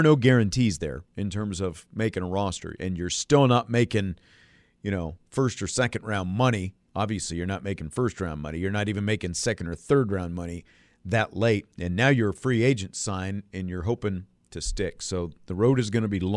are no guarantees there in terms of making a roster, and you're still not making, you know, first or second round money. Obviously, you're not making first round money. You're not even making second or third round money that late. And now you're a free agent sign, and you're hoping to stick. So the road is going to be